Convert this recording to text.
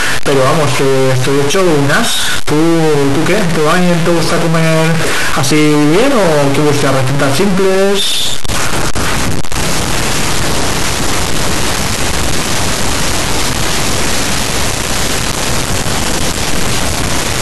Pero vamos, que estoy hecho un as. ¿Tú, tú qué? ¿También te gusta comer así bien o que buscas recetas simples?